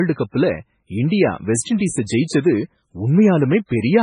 world கப்ல India West Indies ஜெயிச்சது உண்மையாலுமே பெரிய